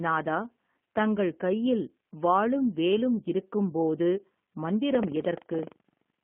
நாதா தங்கள் கையில் வாளும் வேலும் இருக்கும்போது மந்திரம் எதற்கு.